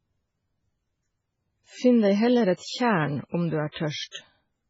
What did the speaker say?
Finn deg heller et tjern om du er tørst.